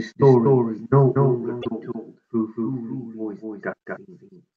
The story is no longer told through fully voiced cutscenes.